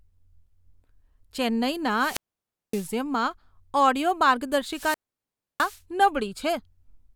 ચેન્નાઈના મ્યુઝિયમમાં audio માર્ગદર્શિકાની નબળી છે.